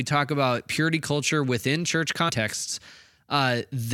talk about purity culture within church contexts uh,